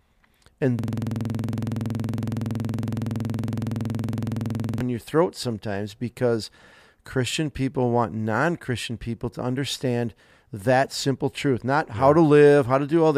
And down your throat sometimes because Christian people want non Christian people to understand that simple truth, not how to live, how to do all